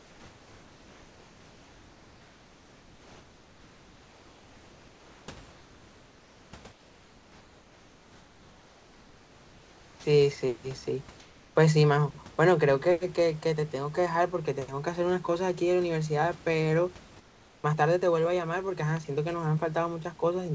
Sí, sí, sí. Pues sí, Majo. Bueno, creo que, que, que te tengo que dejar porque tengo que hacer unas cosas aquí en la universidad, pero más tarde te vuelvo a llamar porque ajá, siento que nos han faltado muchas cosas,